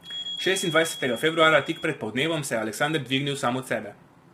Šestindvajsetega februarja, tik pred poldnevom, se je Aleksander dvignil sam od sebe.